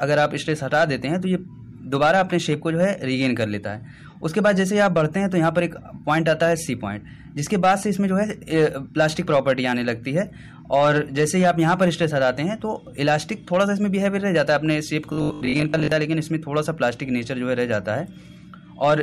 अगर आप स्ट्रेस हटा देते हैं तो ये दोबारा अपने शेप को जो है रिगेन कर लेता है उसके बाद जैसे आप बढ़ते हैं तो यहाँ पर एक पॉइंट आता है सी पॉइंट जिसके बाद से इसमें जो है प्लास्टिक प्रॉपर्टी आने लगती है और जैसे ही आप यहाँ पर स्ट्रेस हटाते हैं तो इलास्टिक थोड़ा सा इसमें बिहेवियर रह जाता है अपने शेप को तो रिगेन कर लेता है लेकिन इसमें थोड़ा सा प्लास्टिक नेचर जो है रह जाता है और